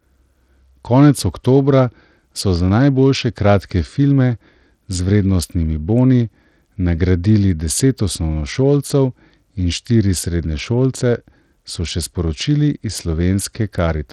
Konec oktobra so za najboljše kratke filme z vrednostnimi boni nagradili deset osnovnošolcev in štiri srednješolce, so še sporočili iz Slovenske karitas.